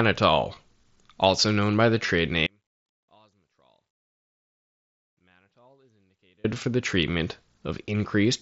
Mannitol, also known by the trade name for the treatment of increased